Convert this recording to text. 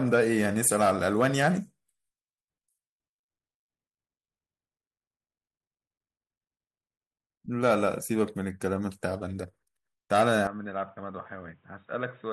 ده إيه يعني نسأل على الألوان يعني لا لا سيبك من الكلام التعبان ده تعالى يا عم نلعب جماد وحيوان هسألك